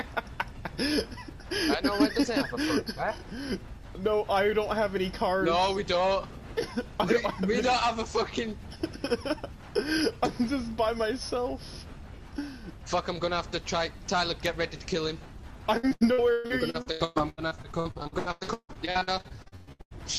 I know, where does it have a front, No, I don't have any cars. No, we don't. don't we don't have a fucking... I'm just by myself. Fuck, I'm gonna have to try. Tyler, get ready to kill him. I'm nowhere near I'm gonna you. have to come, I'm gonna have to come, I'm gonna have to come. Yeah, I know.